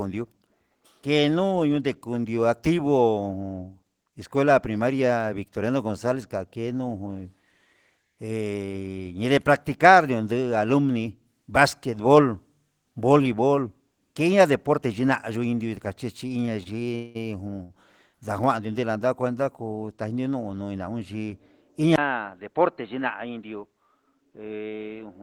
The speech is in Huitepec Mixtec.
nondió que nuu ndukandio ativo, escuela primaria vitoriano gonzales kenuu yedii practicar ndu aluní, basquetbol boli bol kena deporte yina'a yuindi kachechi iin ña'a che jun ndaguan ndinatangue, ndakuu ndanunu ditá uun chí iña'a, deporta yina'a indió he ujun